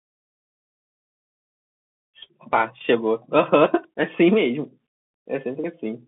Pá, chegou. Aham. É assim mesmo. É sempre assim.